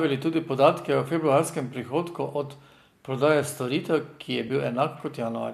tudi podatke o februarskem prihodku od prodaje storitev, ki je bil enak kot januarja.